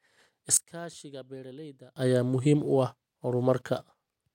Iskaashiga beeralayda ayaa muhiim u ah horumarka.